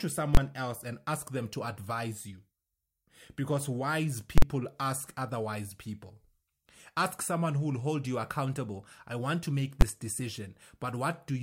to someone else and ask them to advise you. Because wise people ask other wise people. Ask someone who will hold you accountable. I want to make this decision, but what do